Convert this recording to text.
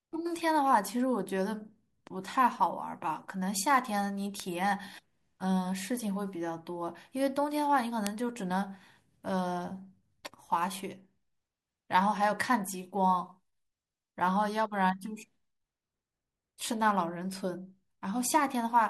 冬天的话，其实我觉得不太好玩儿吧。可能夏天你体验，嗯、事情会比较多。因为冬天的话，你可能就只能，呃，滑雪，然后还有看极光，然后要不然就是圣诞老人村。然后夏天的话，